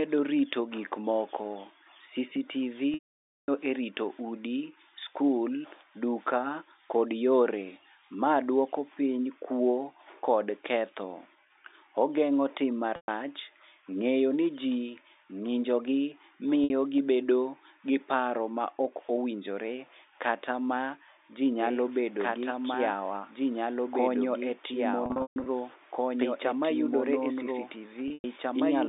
rito gik moko. CCTV erito udi, skul, duka kod yore. Ma duoko piny kuo kod ketho. Ogeng'o tim marach, ng'eyo ni ji, ng'injogi miyo gibedo gi paro ma ok owinjore kata maji nyalo bedo gi kiawa. Konyo etimo nonro. picha mayudore e CCTV inyalo